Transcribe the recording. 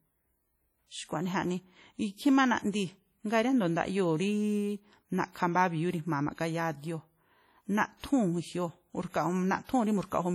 Xkua̱ꞌnii jaꞌnii, ikhí má naꞌndii̱, ngáa̱ ríndo̱o ndaꞌyoo̱ rííí na̱ꞌkha̱ mbáá bi̱yú ri̱jma̱a ma̱ꞌgayáá a̱dióo̱, naꞌthúu̱n i̱jioo̱, u̱rkaꞌ, naꞌthúu̱n rí mu̱rka̱ꞌjumijná